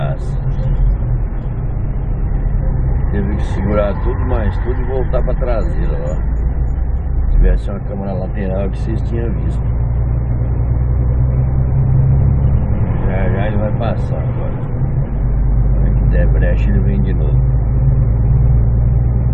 graça. Teve que segurar tudo mais tudo e voltar para traseira, ó. Se tivesse uma câmera lateral que vocês tinham visto. Já já ele vai passar agora. Se que der brecha ele vem de novo.